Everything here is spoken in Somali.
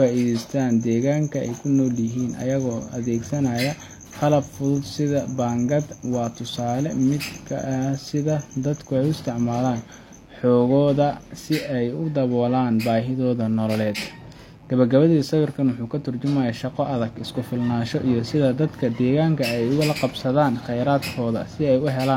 faa’iideystaan deegaanka ay ku nool yihiin, ayagoo adeegsanaya qalab fudud sida baangad. Waa tusaale ka mid ah sida dadku u isticmaalaan xooggooda si ay u daboolaan baahidooda nololeed. Gabagabadii, sawirkan wuxuu ka tarjumayaa shaqo adag, isku filnaansho, iyo sida dadka deegaanka ay ula qabsadaan kheyraadkooda si ay u helaan nolol